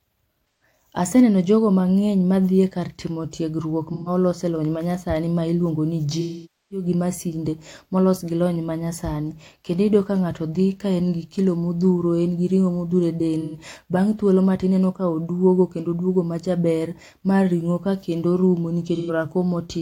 Asaneno jogo mang'eny madhie kar timo tiegruok olos e lony manyasani ma iluong ni jim gi masinde molos gi lony manyasani. Kendiyudo ka ng'ato dhi kaen gi kilo modhuro en gi ring'o modhuro e dende. Bang' thuolo matin ineno ka oduogo kendo oduogo majaber ma ring'o ka kendo orumo nikech orako maotimo.